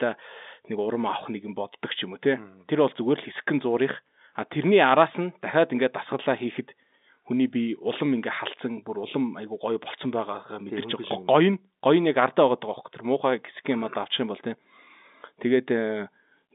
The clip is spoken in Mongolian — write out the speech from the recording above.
нэг урам авах нэг юм боддог ч юм уу те тэр бол зүгээр л хэсгэн зуурих а тэрний араас нь дахиад ингээд дасгалаа хийхэд хүний би улам ингээ халтсан бүр улам айгу гоё болцсон байгаагаа мэдэрч байгаа гоё нь гоё нэг ардаа байгаа байхгүй тэр муухай хэсэг юм аа авчих юм бол те тэгээд э,